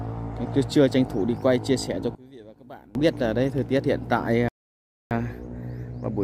Chưa trưa tranh thủ đi quay chia sẻ cho quý vị và các bạn biết là đây thời tiết hiện tại à, và buổi